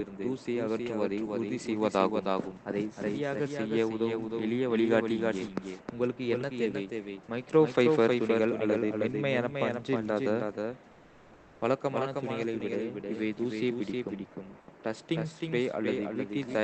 தூசியை அகற்றுவதை உறுதி செய்வதாகும். அதைச் சரியாகச் செய்ய உதவும் எளிய வழிகாட்டி இங்கே. உங்களுக்கு என்ன தேவை. மைக்ரோஃபைபர் துணிகள் அல்லது மென்மையான, பஞ்சு இல்லாத துணிகள் வழக்கமான துணிகளை விட இவை தூசியைப் பிடிக்கும். டஸ்டிங் ஸ்ப்ரே அல்லது வீட்டில்